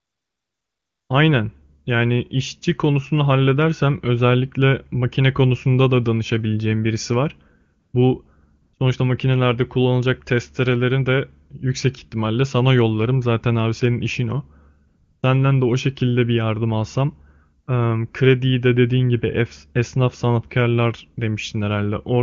Aynen. Yani işçi konusunu halledersem özellikle makine konusunda da danışabileceğim birisi var. Bu sonuçta makinelerde kullanılacak testerelerin de yüksek ihtimalle sana yollarım. Zaten abi senin işin o. Senden de o şekilde bir yardım alsam. Em, Krediyi de dediğin gibi ef- esnaf sanatkarlar demiştin herhalde. Oradan